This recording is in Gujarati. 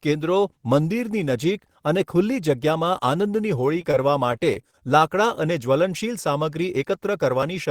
કેન્દ્રો, મંદિરની નજીક અને ખુલ્લી જગ્યામાં આનંદની હોળી કરવા માટે લાકડા અને જ્વલનશીલ સામગ્રી એકત્ર કરવાની